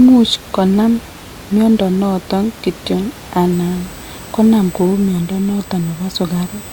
Imuch konam mnyondo noton kityon anan konam kou mnyondo noton nebo sukaruk